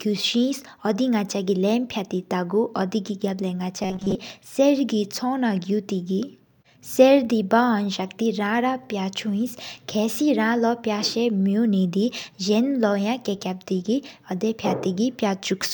ལྷམ་བག་ཏགས་དགེ་འོ་དེ་གི་གབ་ལེས་ནང་ཆ་གི། ཤེར་ཀི་འཕེལ་མ་གུ་སྟེ་གི་ཤེར་བག་ཧོད་གི། རང་ར་བ་པ་ཆུགཇ་འཁོལ་མས་ རང་ལོ་་བ། སྨོ་ཡག་པངས་དོ་འོ་སྦེས་ སིང་མི་ཤས་ང། ཕྱི་སྦེས་རྒུ་དགེ་ཆས།